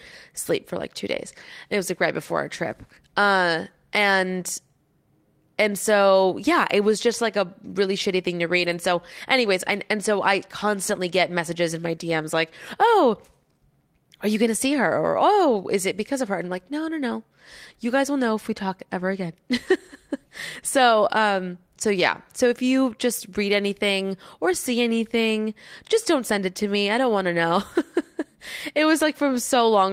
sleep for like two days it was like right before our trip uh, and and so yeah it was just like a really shitty thing to read and so anyways and, and so i constantly get messages in my dms like oh are you going to see her or oh is it because of her and i'm like no no no you guys will know if we talk ever again so um so yeah so if you just read anything or see anything just don't send it to me i don't want to know it was like from so long